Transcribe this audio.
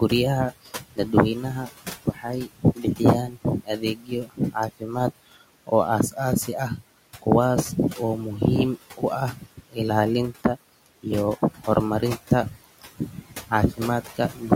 guriga dad weynaha waxay bixiyan adegyo cafimad oo as asii ah, kuwas oo muhim kuah ilalinta iyo hormarinta cafimafka